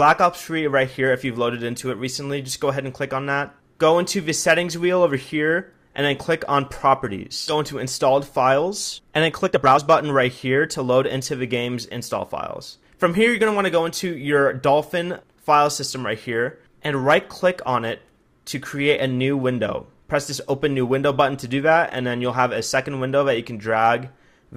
Black Ops 3 right here if you've loaded into it recently. Just go ahead and click on that. Go into the settings wheel over here and then click on properties. go into installed files and then click the browse button right here to load into the game's install files. From here, you're gonna wanna go into your Dolphin file system right here and right click on it to create a new window press this open new window button to do that and then you'll have a second window that you can drag